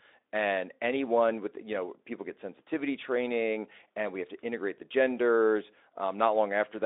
and anyone with you know people get sensitivity training and we have to integrate the genders um, not long after